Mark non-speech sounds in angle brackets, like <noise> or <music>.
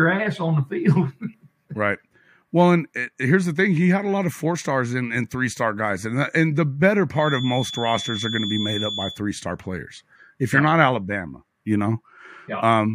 your ass on the field. <laughs> right. Well, and eh, here's the thing: he had a lot of four stars and, and three star guys, and the, and the better part of most rosters are going to be made up by three star players. If you're yeah. not Alabama, you know, yeah. um,